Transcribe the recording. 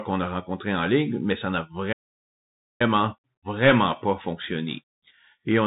qu'on a rencontré en ligne, mais ça n'a vraiment, vraiment pas fonctionné. Et on